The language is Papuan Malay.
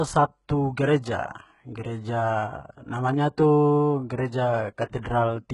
satu gereja- gereja namanya tu gereja katedral